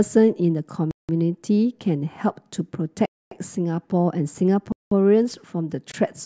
person in the community can help to protect Singapore and Singaporeans from the threat